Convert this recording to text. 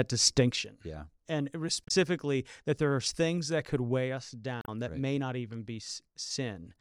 distinction. Yeah. And specifically, that there are things that could weigh us down that right. may not even be sin.